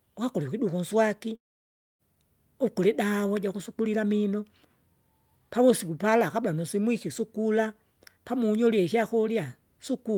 Gwakule kwiduka unswaki, ukula idawa ijakusukulila amino, pavusiku pala kabla nusimwike isukula, pamunyu ulye ikyakurya, sukula,